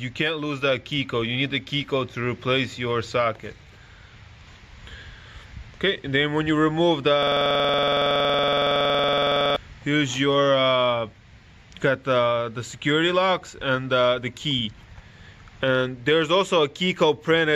you can't lose that key code you need the key code to replace your socket okay and then when you remove the here's your uh, got uh, the security locks and uh, the key. And there's also a key code printed